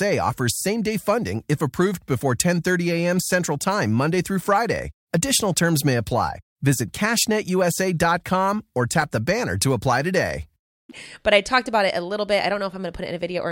offers same day funding if approved before 10:30 a.m. Central Time Monday through Friday. Additional terms may apply. Visit cashnetusa.com or tap the banner to apply today. But I talked about it a little bit. I don't know if I'm going to put it in a video or